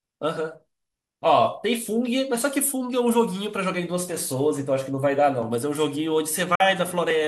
Aham. Ó, tem Fung, mas só que Fung é um joguinho pra jogar em duas pessoas, então acho que não vai dar não. Mas é um joguinho onde você vai da floresta,